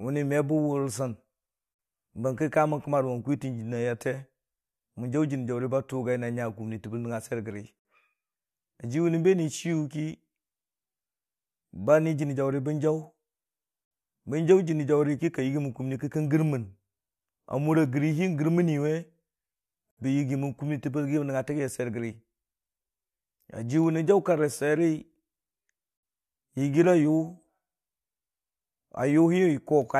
Mənni ma bə wʊ rə sən bən kə ka mən farə mo bən kwi tən jɨnii a yate, mən saʊ jɨnii jaʊri ba tʊgai na nya kumni tə bən nəngnga swiyer gəri jiwʊ nən be nən chigʊ ki ba ni jɨnii jaʊri bən jaʊ, bən jaʊ jɨnii jarri ki ka yɨgii mən kɨmni kə kən gərmən a muri a gəri hi n'gərməni we bə yɨgiimən kɨmni tə bən nəngnga swiyer gəri, jiwun nən jaɨ kak rə swiyeri yɨgiira yɨ, a yʊ hi koo ka